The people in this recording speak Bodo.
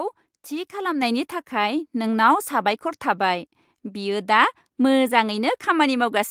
थि खालामनायनि थाखाय नोंनाव साबायखर थाबाय। बेयो दा मोजाङैनो खामानि मावगासिनो